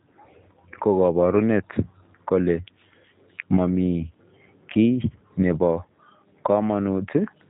ko kaabarunet kole momite kiy